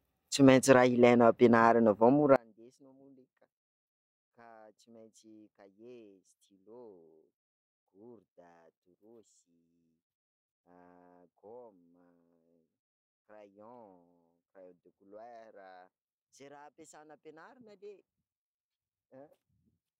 Tsy maintsy raha hilaina am-pianarana avao moa raha ndesina moa lie ka, ka tsy maintsy, kahie, stylo, gourde, trousse, gomme, crayon, crayon de couleur zay raha ampiasana am-pianarana ley an.